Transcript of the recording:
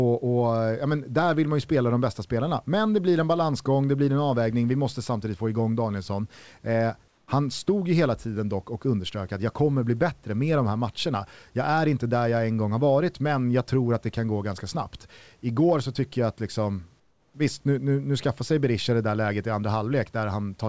och, och ja, men där vill man ju spela de bästa spelarna. Men det blir en balansgång, det blir en avvägning, vi måste samtidigt få igång Danielsson. Eh, han stod ju hela tiden dock och underströk att jag kommer bli bättre med de här matcherna. Jag är inte där jag en gång har varit, men jag tror att det kan gå ganska snabbt. Igår så tycker jag att liksom, Visst, nu, nu, nu skaffar sig Berisha det där läget i andra halvlek där han tar